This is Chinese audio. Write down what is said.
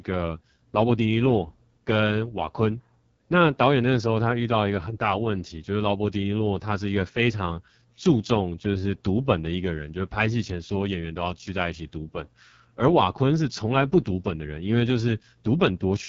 个劳勃·迪尼洛跟瓦昆。那导演那个时候他遇到一个很大的问题，就是劳勃·迪尼洛他是一个非常注重就是读本的一个人，就是拍戏前所有演员都要聚在一起读本。而瓦昆是从来不读本的人，因为就是读本多